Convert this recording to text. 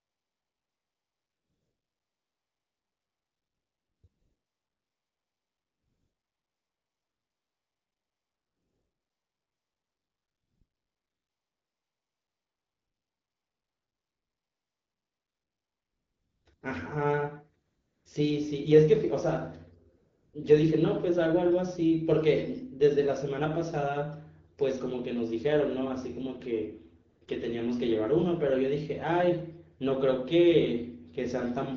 Ajá, Sí, sí, y es que, o sea, yo dije, no, pues hago algo así, porque desde la semana pasada, pues como que nos dijeron, ¿no? Así como que, que teníamos que llevar uno, pero yo dije, ay, no creo que, que sean tan